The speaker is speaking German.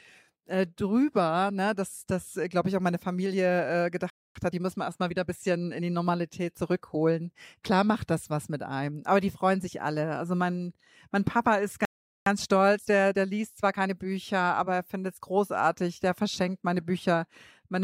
äh, drüber, ne, dass das, äh, glaube ich, auch meine Familie äh, gedacht hat, die müssen wir erstmal wieder bisschen in die Normalität zurückholen. Klar macht das was mit einem, aber die freuen sich alle. Also mein, mein Papa ist ganz stolz, der, der liest zwar keine Bücher, aber er findet es großartig, der verschenkt meine Bücher. Meine